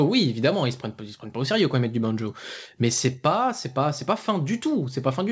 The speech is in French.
oui, évidemment, ils se prennent, ils se prennent pas au sérieux quand ils mettent du banjo. Mais c'est pas, c'est pas, c'est pas fin du tout. C'est pas fin du